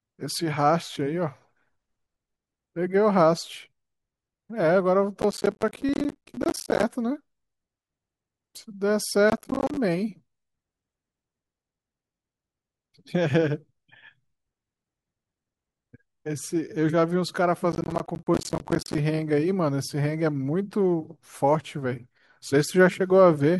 Esse Rast aí, ó. Peguei o Rast. É, agora eu vou torcer pra que, que dê certo, né? Se der certo, amém. Esse, eu já vi uns caras fazendo uma composição com esse Hang aí, mano. Esse Hang é muito forte, velho. Não sei se tu já chegou a ver.